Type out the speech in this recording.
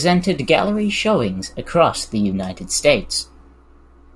presented gallery showings across the United States.